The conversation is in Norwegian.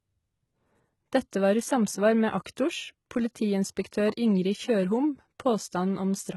Dette var i samsvar med aktors, politiinspektør Ingrid Tjørhom , påstand om